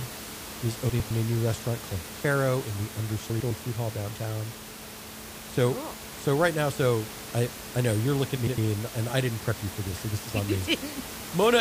is opening a new restaurant called Faro in the Understory Food Hall downtown. So, cool. so right now, so I I know you're looking at me, and and I didn't prep you for this, so this is on me. Mona